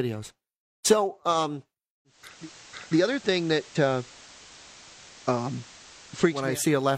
videos. So um, the other thing that uh, um, freaks me out when I see a